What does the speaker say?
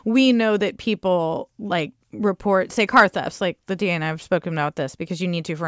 we know that people like report, say car thefts, like the DA and I have spoken about this because you need to for